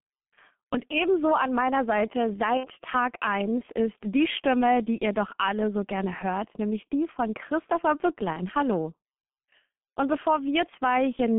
Und ebenso an meiner Seite seit Tag 1 ist die Stimme, die ihr doch alle so gerne hört, nämlich die von Christopher Bücklein. Hallo. Und bevor wir zwei hier